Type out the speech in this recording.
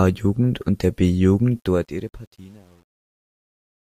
A-Jugend und der B-Jugend dort ihre Partien aus.